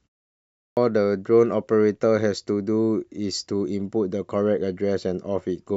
all the drone operator has to do is to input the correct address and off it